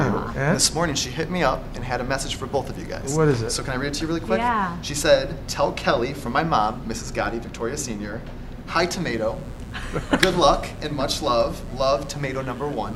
Oh. And this morning she hit me up and had a message for both of you guys. What is it? So can I read it to you really quick? Yeah. She said, Tell Kelly from my mom, Mrs. Gotti, Victoria Sr., Hi Tomato, Good luck and much love. Love, tomato number one.